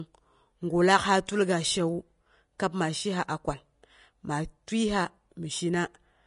gu laak ha tulga shewu. Kab ma shiha a kwal. Ma tieiha mi shina,